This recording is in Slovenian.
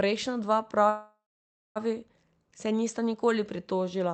Prejšnja dva, pravi, se nista nikoli pritožila,